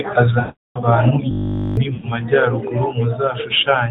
azane abantu igihumbi majyaruguru j Muzashushanye